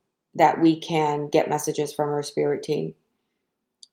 that we can get messages from our spirit team.